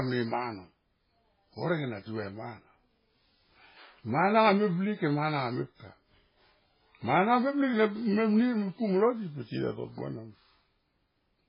le mana horek ena ti va e mana, mana nga me blik mana anga mepka. Mana nga meblik me nir pu molo di pe tina tato puana,